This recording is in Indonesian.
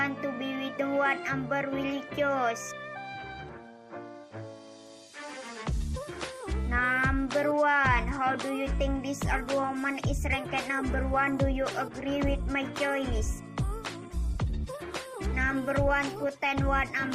want to be with one, Amber will choose. number one. How do you think this argument is ranked number one? Do you agree with my choice? Number one to ten. What number